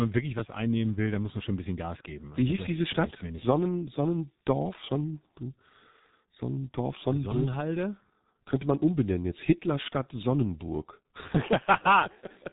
man wirklich was einnehmen will, dann muss man schon ein bisschen Gas geben. Also wie hieß diese Stadt? Sonnen, Sonnendorf, Sonnen, Sonnendorf, Sonnenburg. Sonnenhalde? Könnte man umbenennen jetzt. Hitlerstadt Sonnenburg.